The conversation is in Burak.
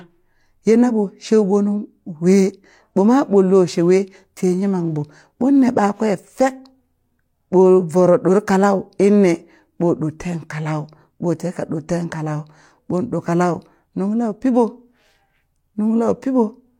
ye naɓo sheu bo nung we ɓoma ɓonlo shewe ti ye yimam ɓo ɓonne ɓakwe fek bo voro ɗore kalau inne ɓo ɗorten kalau ɓo teka ɗorten kalau ɓon ɗo kalau nung lau piɓo nung lau piɓo